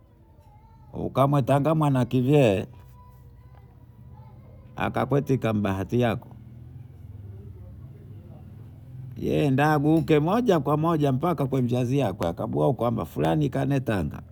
ukawatanda mwanakive akabatebahatiyako ye daguike mojakwamoja mbaka kwa mzazi wako akaguekwamba fulani kanetanga